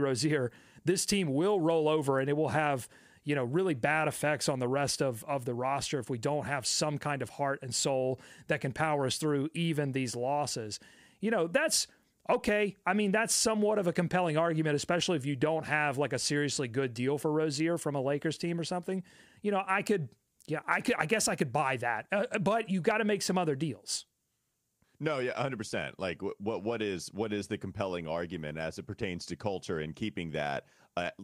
Rozier, this team will roll over and it will have." you know, really bad effects on the rest of, of the roster if we don't have some kind of heart and soul that can power us through even these losses. You know, that's Okay, I mean that's somewhat of a compelling argument, especially if you don't have like a seriously good deal for Rozier from a Lakers team or something. You know, I could, yeah, I could, I guess I could buy that, uh, uh but you got to make some other deals. No, yeah, hundred percent. Like, what what is what is the compelling argument as it pertains to culture and keeping that uh,